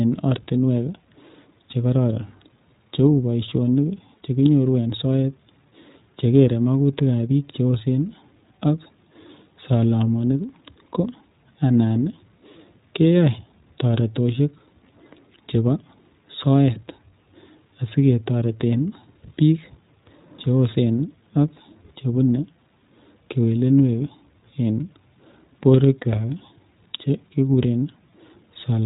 en ortinwek che kororon che ui boisionik che gere mogutikab biik che yosen ak solomonik ko ana koyoe toretoshek chebo soet asi ketoreten biik che yosen ak chebune kewelniwek en borwekwak che kiguren